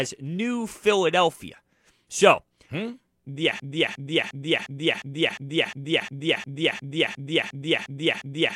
New Philadelphia. So, hmm? yeah,